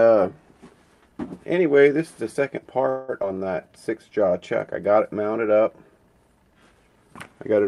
uh, anyway, this is the second part on that six-jaw chuck. I got it mounted up I got it